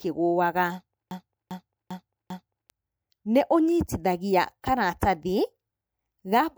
ikĩgũaga. nĩũnyitithagia karatathi ga